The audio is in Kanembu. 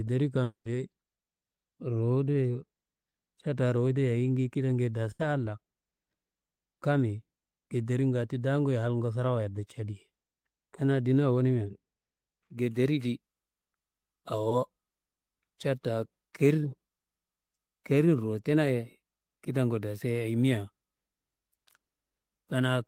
Ngederi kammbe di ruwudiye, ca da ruwudiye ayingiye kidangu dassa alla, kammi ngederingu ti daanguyi halngu surawuwayedo cedi. Kanaa ndina wunimia ngederi di awo ca da keri kerin ruwutinaye kidangu dasuye, ayimia kanaa